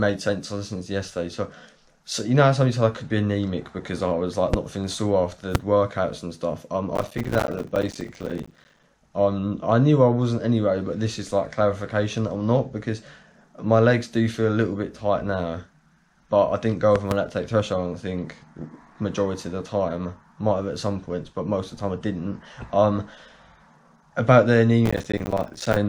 made sense i listened to yesterday so so you know how sometimes i could be anemic because i was like not feeling sore after the workouts and stuff um i figured out that basically um i knew i wasn't anyway but this is like clarification i'm not because my legs do feel a little bit tight now but I didn't go over my lactate threshold and I think majority of the time. Might have at some points, but most of the time I didn't. Um, about the anemia thing, like saying